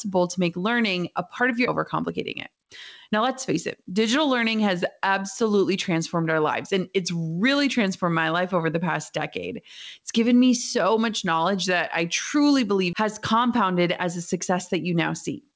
to make learning a part of your overcomplicating it. Now, let's face it, digital learning has absolutely transformed our lives, and it's really transformed my life over the past decade. It's given me so much knowledge that I truly believe has compounded as a success that you now see.